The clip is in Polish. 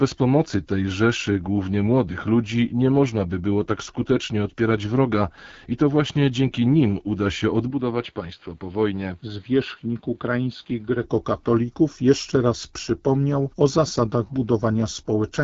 bez pomocy tej rzeszy, głównie młodych ludzi, nie można by było tak skutecznie odpierać wroga i to właśnie dzięki nim uda się odbudować państwo po wojnie. Zwierzchnik ukraińskich grekokatolików jeszcze raz przypomniał o zasadach budowania społeczeństwa,